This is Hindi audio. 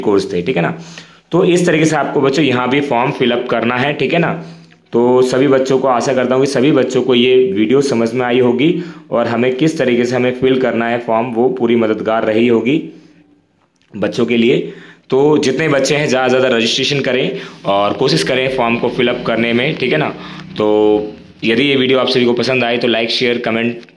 कोर्स थे ठीक है ना तो इस तरीके से आपको बच्चों यहाँ भी फॉर्म फिलअप करना है ठीक है ना तो सभी बच्चों को आशा करता हूँ कि सभी बच्चों को ये वीडियो समझ में आई होगी और हमें किस तरीके से हमें फिल करना है फॉर्म वो पूरी मददगार रही होगी बच्चों के लिए तो जितने बच्चे हैं ज़्यादा से ज़्यादा रजिस्ट्रेशन करें और कोशिश करें फॉर्म को फिलअप करने में ठीक है ना तो यदि ये वीडियो आप सभी को पसंद आए तो लाइक शेयर कमेंट